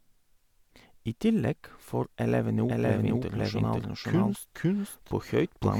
I tillegg får elevene oppleve internasjonal kunst på høyt plan,